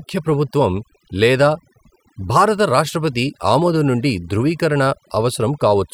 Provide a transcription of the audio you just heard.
ప్రభుత్వం లేదా భారత రాష్ట్రపతి ఆమోదం నుండి ధృవీకరణ అవసరం కావొచ్చు.